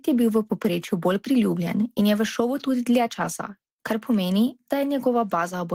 je bil v povprečju bolj priljubljen in je v šovu tudi dlje časa, kar pomeni, da je njegova baza